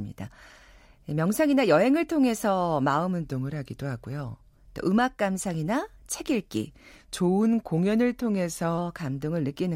같습니다. 예, 명상이나 여행을 통해서 마음 운동을 하기도 하고요. 또 음악 감상이나 책 읽기, 좋은 공연을 통해서 감동을 느끼는